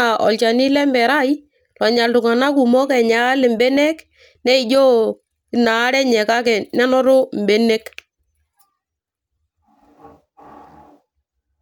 olchani lemerai olnya iltung'anak kumok, neijoo ina are enye nenotu irmenek.